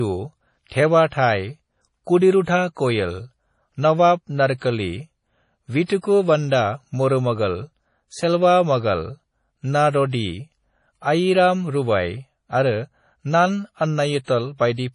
'धेवा थाई', 'कुडीरुधा कोयल', 'नवाब नारकली', 'वीतुकु वंदा मरुमगल', 'सेल्वा मगल', 'नाड'दी', 'आयीराम रूबाई' आरो 'नान अन्नायितल' बायदि